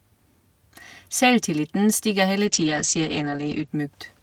Selvtilliten stiger hele tida, sier Enerly ydmykt.